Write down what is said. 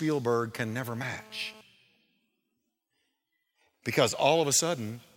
Spielberg can never match. Because all of a sudden,